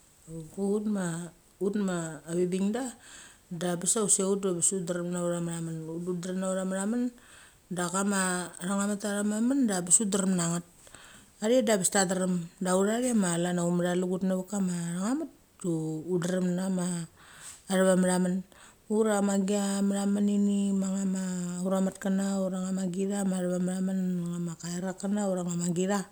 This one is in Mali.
ut ma avibingda, da bes a usek ut de bes drem nacautha mathamun. Ut du drem nacua autha mechamen, daka ma thangnechameta thava mechamen da abes ut drem nget. Athie de bes ta drem de ut athe ma chlam umecha lugut necha ve kama tha ngn echa met, du ut drem nama athavemechamen ura ma gicha mecha men ini ma chama ura metkena ura cha ma gi cha ma tha va mechamen a chama kirakena ura chama gicha